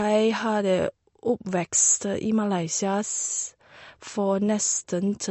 jeg hadde oppvekst i Malaysia s for nesten te